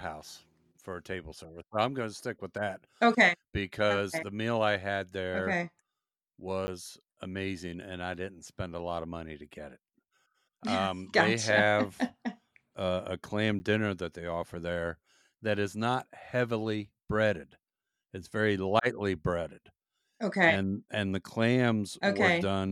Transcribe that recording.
Boathouse for a table service, but I'm going to stick with that. Okay. Because okay. the meal I had there okay. was amazing, and I didn't spend a lot of money to get it. Um, gotcha. They have a clam dinner that they offer there that is not heavily breaded; it's very lightly breaded. Okay. And and the clams okay. were done